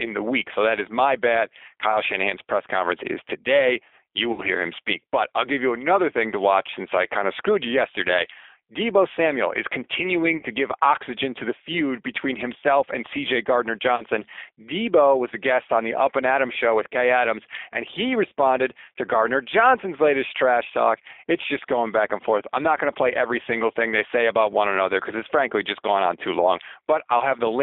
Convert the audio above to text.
in the week. So that is my bad. Kyle Shanahan's press conference is today. You will hear him speak. But I'll give you another thing to watch since I kind of screwed you yesterday. Deebo Samuel is continuing to give oxygen to the feud between himself and CJ Gardner Johnson. Deebo was a guest on the Up and Adams show with Kay Adams, and he responded to Gardner Johnson's latest trash talk. It's just going back and forth. I'm not going to play every single thing they say about one another because it's frankly just gone on too long, but I'll have the